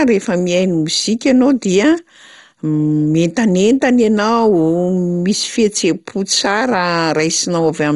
rehefa mihaino mozika ianao dia mientanentana ianao, misy fihetsehampo tsara raisinao avy